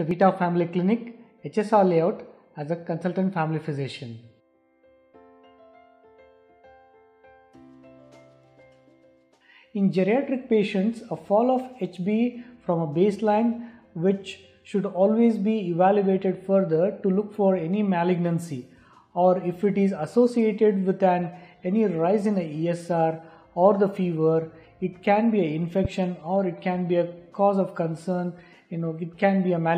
Vita Family Clinic, HSR Layout, as a consultant family physician. In geriatric patients, a fall of HB from a baseline, which should always be evaluated further to look for any malignancy or if it is associated with an any rise in the ESR or the fever it can be an infection or it can be a cause of concern you know it can be a